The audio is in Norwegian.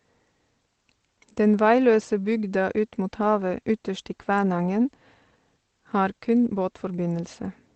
Den vegløse bygda ut mot havet ytterst i Kvænangen har kun båtforbindelse.